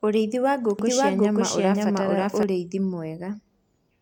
ũrĩithi wa ngũkũ cia nyama ũrabatara ũrĩithi mwega